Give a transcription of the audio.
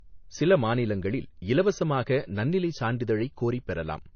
சில மாநிலங்களில் இலவசமாக நன்னிலைச் சான்றிதழை கோரிப் பெறலாம்.